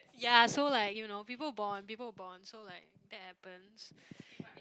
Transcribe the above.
ya so like you know people bond people bond so like that happens